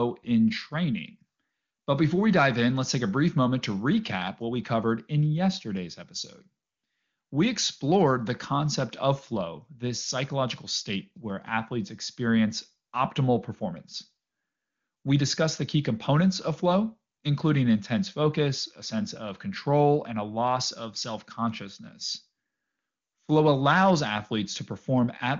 in training. But before we dive in, let's take a brief moment to recap what we covered in yesterday's episode. We explored the concept of flow, this psychological state where athletes experience optimal performance. We discussed the key components of flow, including intense focus, a sense of control, and a loss of self consciousness. Flow allows athletes to perform at